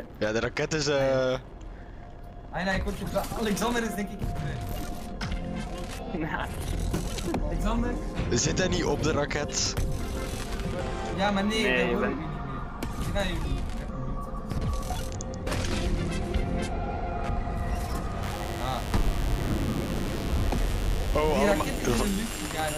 Ja, de raket is eh. Ah nee, ik word gevraagd. Alexander is denk ik Nee. Alexander? Zit hij niet op de raket? Ja, maar nee, nee dat hoor ik niet meer. Nee, Ah. Oh, Die raket is een luxe guy.